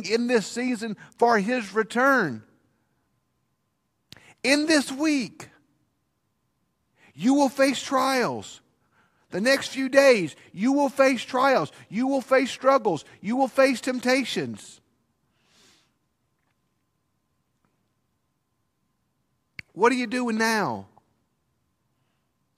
in this season for his return. In this week, you will face trials. The next few days, you will face trials, you will face struggles, you will face temptations. What are you doing now